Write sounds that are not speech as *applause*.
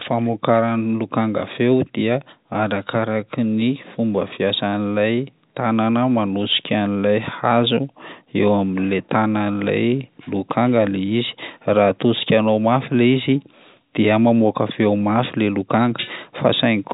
famokaran'ny lokanga feo dia arakaraky ny fomba fiasan'ilay tanana manosika an'ilay hazo eo amin'ilay tanan'ilay lokanga le izy, raha atosikanao mafy ilay izy dia mamoaka feo mafy ilay lokanga, *noise* fa saingy